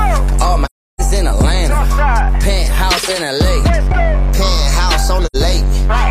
All my niggas in Atlanta. Penthouse in LA. Penthouse on the lake.